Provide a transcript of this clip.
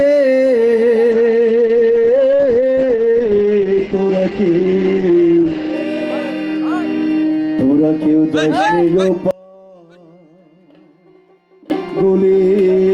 তোরা কি তোরা কেউ দেশের গুলি